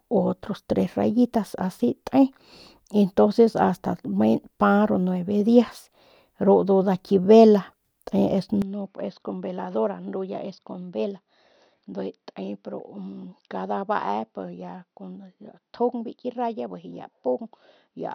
otros tres rayitas asi te y entonces ast lame npa ru nueve dias ru ndu nda ki vele tep ndu ya nip es kun veladora ni ya es con vela ndujuy tep cada beep kun tjung biu ki raya bijiy ya pung y ya